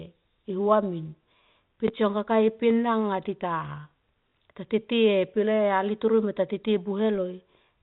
hua min. Son kaka e pe na tita tete e pelei au yali loi mo ta tete e buhe loi